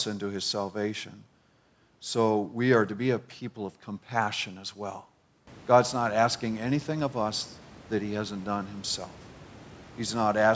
into his salvation. So we are to be a people of compassion as well. God's not asking anything of us that he hasn't done himself. He's not